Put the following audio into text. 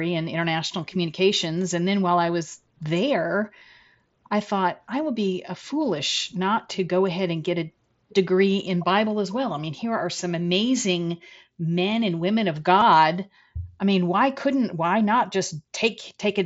in international communications. And then while I was there, I thought I would be a foolish not to go ahead and get a degree in Bible as well. I mean, here are some amazing men and women of God. I mean, why couldn't why not just take take